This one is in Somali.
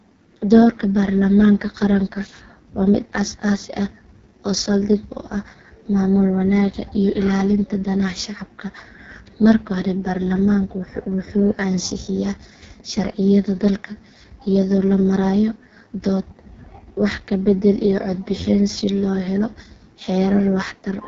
Doorka baarlamaanka qaranka waa mid aas aasi ah oo saldhig u ah maamul wanaagga iyo ilaalinta danaha shacabka. Marka hore baarlamaanku wuxuu ansixiyaa sharciyada dalka iyadoo la marayo dood, wax ka beddel iyo cod bixin si loo helo xeerar waxtar